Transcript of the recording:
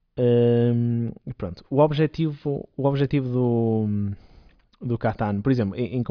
Hum, pronto, o objetivo, o objetivo do, do Catan, por exemplo, em, em